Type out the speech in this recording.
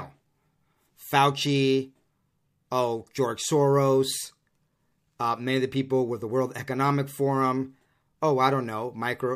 Fauci, oh, George Soros, uh, many of the people with the World Economic Forum, oh, I don't know,